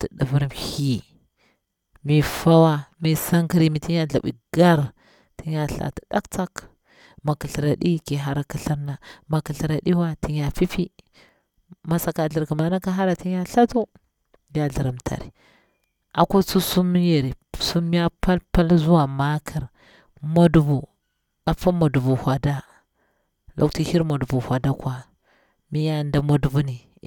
ndivir mthli mi fawa, ka ɗankir imi tin ya thabur gar, tin ya thati dak tsak mi ki thir aɗi ki hara kithir na, mi kithir aɗiwa tin ya pip, mi saka thilirkima ƙi hara tin ya thatu tin ya thlirim tari. Akwa susum yari susum na pal pal zuwa makir, mwadubu, apa mwadubu wahda, laku ti hir mwadubum whada akwa, miya dela mwa dubuni